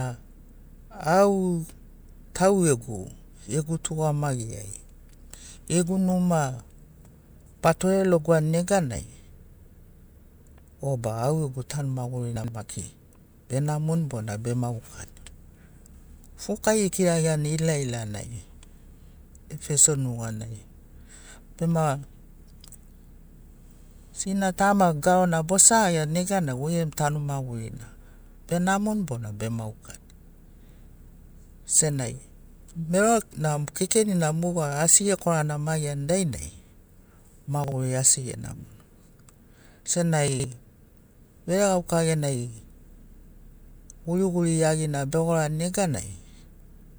au taugegu gegu tugamagiai gegu numa batore logoani neganai oba au gegu tanu magurina maki benamoni bona bemaukani fukai ekiraiani ilailanai efeso nuganai bema sina tama garona bosagagiani neganai goi gemu tanu magurina benamoni bona bemaukani senagi merona kekenina moga asi ekoranamagiani dainai maguri asi enamoni senagi veregauka genai guriguri iagina begorani neganai